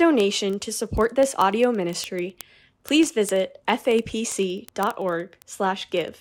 donation to support this audio ministry, please visit fapc.org/give.